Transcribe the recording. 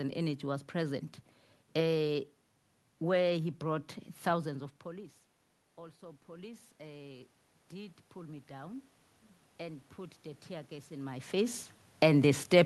and Energy was present, uh, where he brought thousands of police, also police uh, did pull me down and put the tear gas in my face and they step